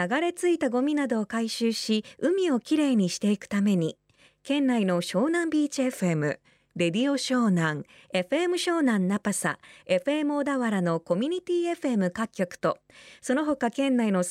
流れ着いたゴミなどを回収し海をきれいにしていくために県内の湘南ビーチ FM レディオ湘南、FM 湘南ナパサ、FM 小田原のコミュニティ FM 各局と、その他県内の